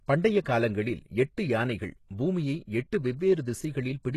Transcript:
பண்டைய காலங்களில், எட்டு யானைகள் பூமியை எட்டு வெவ்வேறு திசைகளில்